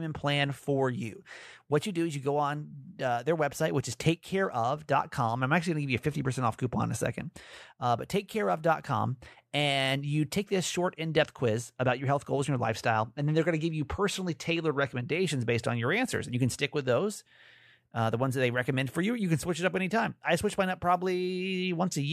plan for you. What you do is you go on uh, their website, which is takecareof.com. I'm actually going to give you a 50% off coupon in a second, uh, but takecareof.com. And you take this short, in depth quiz about your health goals and your lifestyle. And then they're going to give you personally tailored recommendations based on your answers. And you can stick with those. Uh, the ones that they recommend for you, you can switch it up anytime. I switch mine up probably once a